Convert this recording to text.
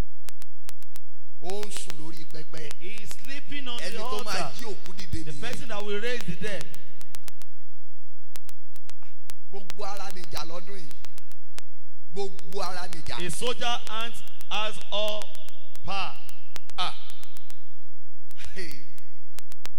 ó ń sùn lórí pẹpẹ. he is sleeping on the altar. ẹni tó máa jí òkú dìde nìyẹn. the person that will raise the dead. gbogbo ara ni lọ́dún yìí gbogbo ara nìjà. a soldier hand has all power. ah